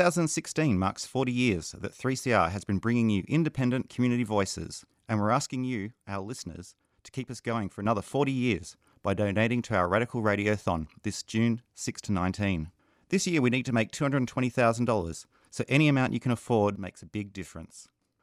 2016 marks 40 years that 3CR has been bringing you independent community voices, and we're asking you, our listeners, to keep us going for another 40 years by donating to our Radical Radiothon this June 6 to 19. This year we need to make $220,000, so any amount you can afford makes a big difference.